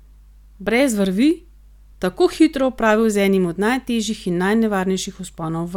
Brez vrvi, tako hitro opravil z enim od najtežjih in najnevarnejših vzponov